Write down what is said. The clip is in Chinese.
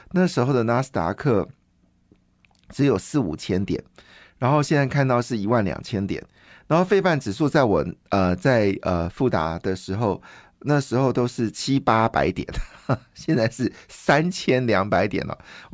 那时候的纳斯达克只有四五千点，然后现在看到是一万两千点。然后费半指数在我呃在呃富达的时候。那时候都是七八百点，现在是三千两百点了。我